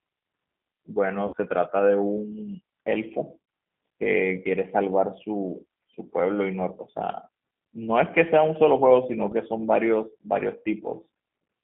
bueno, se trata de un elfo que quiere salvar su, su pueblo y no, o sea, no es que sea un solo juego, sino que son varios, varios tipos.